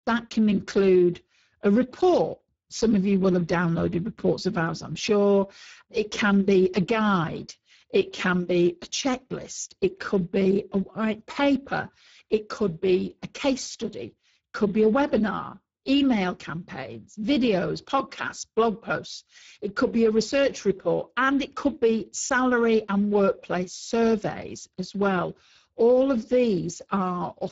That can include a report. Some of you will have downloaded reports of ours, I'm sure. It can be a guide. It can be a checklist. It could be a white paper. It could be a case study. It could be a webinar email campaigns, videos, podcasts, blog posts. It could be a research report and it could be salary and workplace surveys as well. All of these are